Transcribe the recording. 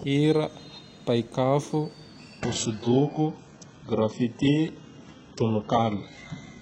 Hira, paik'afo, hosodoko, grafitti, tonokalo.